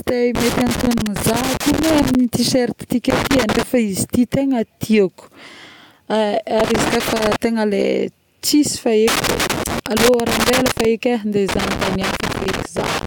taille mety atognono za kogny amin'ny Tshirt tiky ety ty e, nefa izy ity tegna tiako, ary izy ka fa tegna le tsisy fa eky˂noise˃, de aleo ary ambela fa eky e, andeha izaha antagny afa fa eky za